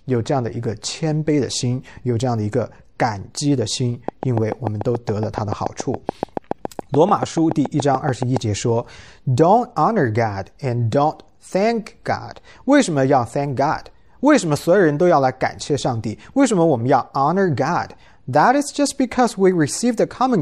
有这样的一个谦卑的心，有这样的一个感激的心，因为我们都得了他的好处。罗马书第一章二十一节说：“Don't honor God and don't thank God。”为什么要 thank God？为什么所有人都要来感谢上帝？为什么我们要 honor God？That is just because we receive the common